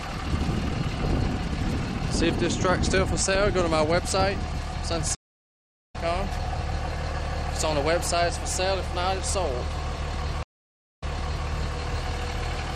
See if this truck's still for sale. Go to my website, sunsetmilan.com. It's on the website, it's for sale. If not, it's sold.